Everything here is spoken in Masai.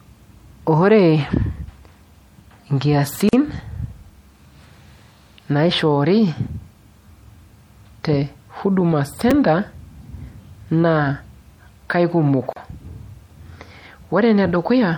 Ore inkiasin naishoori te huduma centre, naa kaikumok. Ore enedukuya